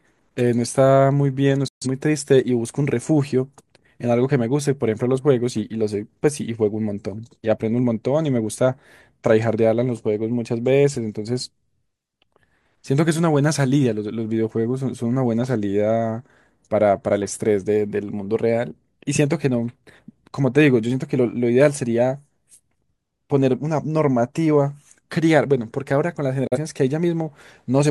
eh, no está muy bien, no muy triste y busco un refugio en algo que me guste, por ejemplo, los juegos y, y los, he- pues sí, y juego un montón y aprendo un montón y me gusta tryhardearla en los juegos muchas veces, entonces siento que es una buena salida, los, los videojuegos son, son una buena salida para, para el estrés de- del mundo real y siento que no, como te digo, yo siento que lo, lo ideal sería poner una normativa, criar, bueno, porque ahora con las generaciones que hay ya mismo no se